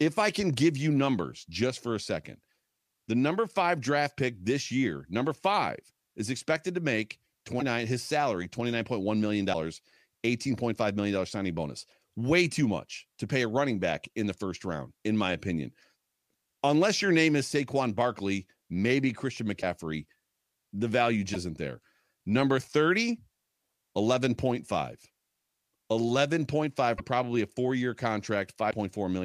If I can give you numbers just for a second, the number five draft pick this year, number five, is expected to make 29, his salary, $29.1 million, $18.5 million signing bonus. Way too much to pay a running back in the first round, in my opinion. Unless your name is Saquon Barkley, maybe Christian McCaffrey, the value just isn't there. Number 30, 11.5. 11.5 probably a four year contract, 5.4 million